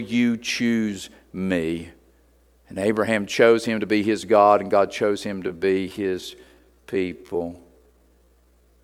you choose me? And Abraham chose him to be his God, and God chose him to be his people.